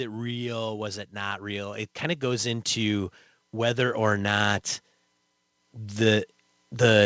it real? Was it not real? It kind of goes into whether or not the the